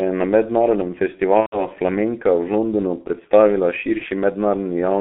je na mednarodnem festivalu flamenka v Londonu predstavila širši mednarodni